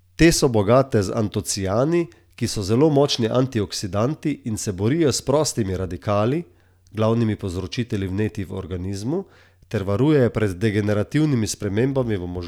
Te so bogate z antociani, ki so zelo močni antioksidanti in se borijo s prostimi radikali, glavnimi povzročitelji vnetij v organizmu, ter varujejo pred degenerativnimi spremembami v